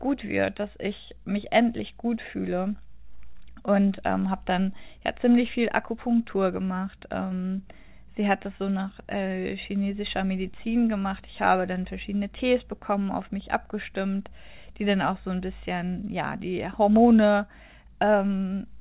gut wird, dass ich mich endlich gut fühle. Und ähm, habe dann ja ziemlich viel Akupunktur gemacht. Ähm, sie hat das so nach äh, chinesischer Medizin gemacht. Ich habe dann verschiedene Tees bekommen, auf mich abgestimmt, die dann auch so ein bisschen, ja, die Hormone, ähm,